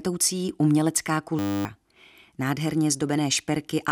kvetoucí umělecká kultura. Nádherně zdobené šperky a